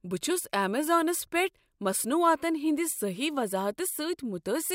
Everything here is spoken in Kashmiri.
بہٕ چھس امیزانس پیٹھ مصنوعاتن ہٕنٛد صحیح وضاحتہٕ سۭتۍ متٲثر۔